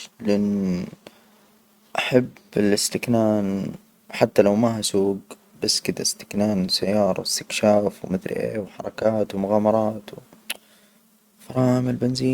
لأن، أحب الاستكنان، حتى لو ما أسوج، بس كده استكنان سيارة واستكشاف وما أدري إيه؟ وحركات ومغامرات و فرامل،